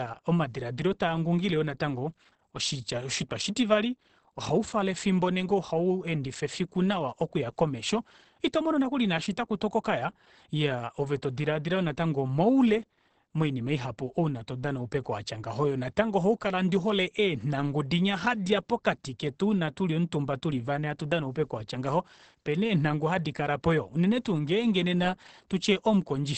Iyaa omadilaadilo taangungile ngoo natango oshitwa oshitivali ohava twala efimbo ile ohaweedifa efiku nawa okuya okuya komesho itomono nokuli naashi takutoko kaya iyaa ove todilaadila yoo natango moule oinima ihapu ouna todana oupeko vatya ngaho natango ohaukala ondihole eenangu dinya hadiya pokati ketu ouna tuli omutumba tuli vanhe hatu dana oupeko vatya ngaho opena eenangu hadi kalapo yoo unene tuu ngenge nena tutye omukondjifi